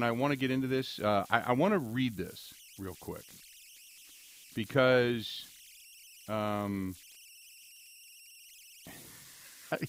I want to get into this. Uh, I, I want to read this real quick because, um, I,